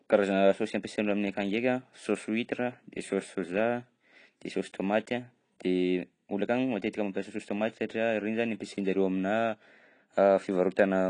Karazana saosy ampiasana aminay akagny ndraika: saosy huitre a, de saosy soja, de saosy tômaty a, de olo akany moa matetika mampiasa saosy tômaty satria regny zany ampiasain-jareo aminà fivarotana